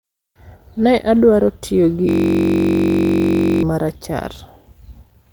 Ne adwaro tiyo gi marachar.